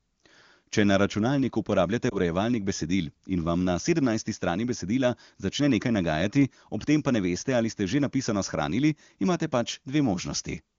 Če na računalniku uporabljate urejevalnik besedil in vam na sedemnajsti strani besedila začne nekaj nagajati, ob tem pa ne veste, ali ste že napisano shranili, imate pač dve možnosti.